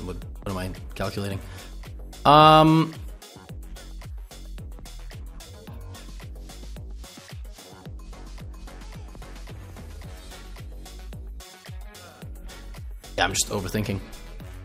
what, what am I calculating? Um, yeah, I'm just overthinking.